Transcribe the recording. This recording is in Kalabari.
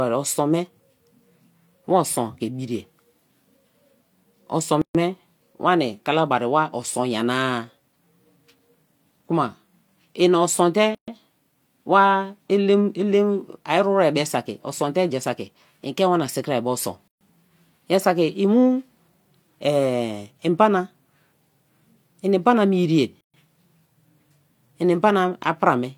osun me, wa osun ke biri; osun me wani kalabari wa osun nyana-a kma, i osun te wa elem à iru were be saki, osun te jaa saki, i ke wani sikri is bei osun, ja saki imu mbanani, inimbana me irie, ina mbana abra bra me